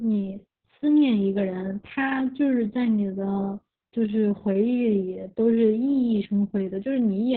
你思念一个人，他就是在你的就是回忆里都是熠熠生辉的，就是你一